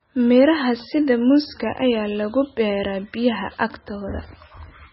Miraha sida muuska ayaa lagu beeraa biyaha agtooda.